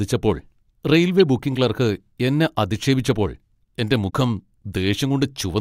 ചോദിച്ചപ്പോൾ railway booking clerk എന്നെ അധിക്ഷേപിച്ചപ്പോൾ എന്റെ മുഖം ദേഷ്യം കൊണ്ട് ചുവന്നു